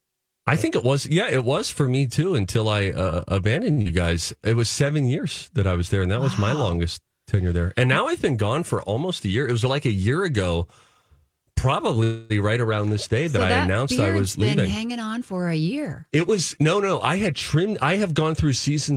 I think it was. Yeah, it was for me too until I uh, abandoned you guys. It was seven years that I was there, and that wow. was my longest tenure there. And now I've been gone for almost a year. It was like a year ago, probably right around this day that, so that I announced I was leaving. Been hanging on for a year. It was no, no. I had trimmed. I have gone through seasons